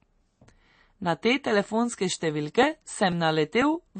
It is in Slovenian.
Na te telefonske številke sem naletel